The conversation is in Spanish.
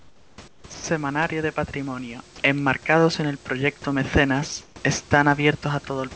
Semanario de Patrimonio: enmarcados en el proyecto Mecenas, están abiertos a todo el